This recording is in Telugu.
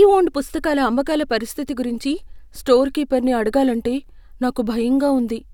ఓన్డ్ పుస్తకాల అమ్మకాల పరిస్థితి గురించి స్టోర్ కీపర్ని అడగాలంటే నాకు భయంగా ఉంది.